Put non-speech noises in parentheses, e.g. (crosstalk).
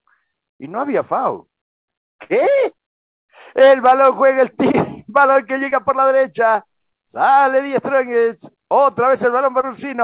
y no había FAO. ¿Qué? El balón juega el (laughs) balón que llega por la derecha. Sale Díaz Trongues. Otra vez el balón para Ursino.